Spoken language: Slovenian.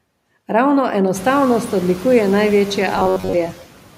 Ravno enostavnost odlikuje največje avtorje.